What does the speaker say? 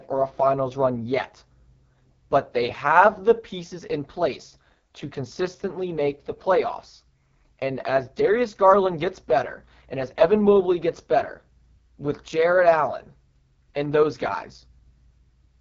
or a finals run yet, but they have the pieces in place to consistently make the playoffs. And as Darius Garland gets better, and as Evan Mobley gets better, with Jarrett Allen, and those guys,